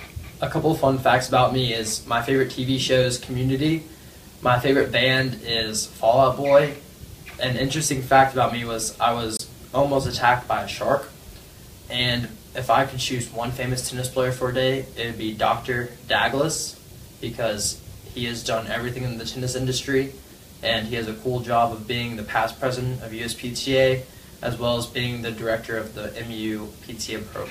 A couple fun facts about me is my favorite TV show is Community my favorite band is Fall Out Boy. An interesting fact about me was I was almost attacked by a shark. And if I could choose one famous tennis player for a day, it would be Dr. Douglas because he has done everything in the tennis industry and he has a cool job of being the past president of USPTA as well as being the director of the MU PTM program.